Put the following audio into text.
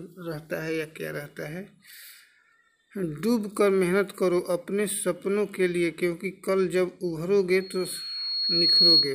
रहता है या क्या रहता है डूब कर मेहनत करो अपने सपनों के लिए क्योंकि कल जब उभरोगे तो निखरोगे